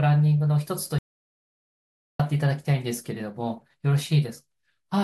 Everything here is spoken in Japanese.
ランニングの一つとっていただきたいんですけれども、よろしいですか